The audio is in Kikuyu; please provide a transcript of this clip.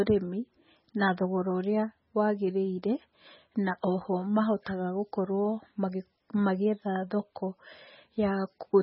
ũrĩmi na thogora ũrĩa wagĩrĩire na o ho mahotaga gũkorwo magĩetha thoko ya